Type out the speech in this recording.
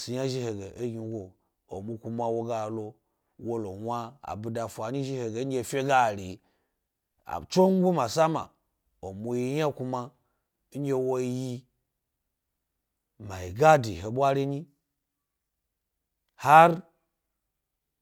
si yna zhi he ge emu kuma a wo ga lo wo lo wna abida fa nyi zhi he gen dye efe ga ri, tsongo masama. emu yi yna kuma nɗye wo yi mai gadi he ɓwari nyi har